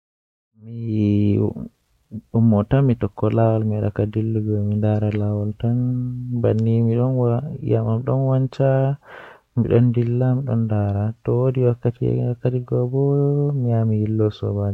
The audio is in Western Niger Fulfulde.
nden